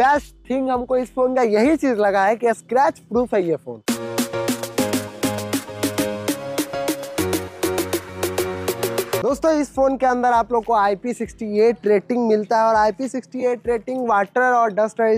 best thing हमको इस phone का यही चीज़ लगा है कि स्क्रैच प्रूफ है ये फ़ोन दोस्तों इस फोन के अंदर आप लोग को IP68 रेटिंग मिलता है और IP68 रेटिंग वाटर और डस्ट